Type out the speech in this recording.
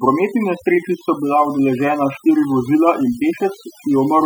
prometni nesreči so bila udeležena štiri vozila in pešec, ki je umrl